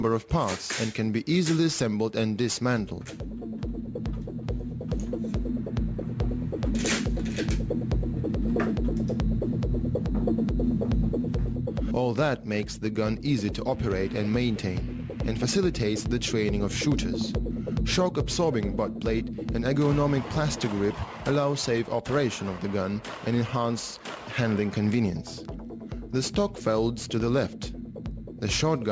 of parts and can be easily assembled and dismantled. All that makes the gun easy to operate and maintain and facilitates the training of shooters. Shock-absorbing butt plate and ergonomic plastic grip allow safe operation of the gun and enhance handling convenience. The stock folds to the left. The shotgun